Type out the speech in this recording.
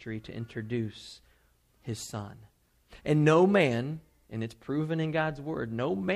to introduce His Son. And no man, and it's proven in God's Word, no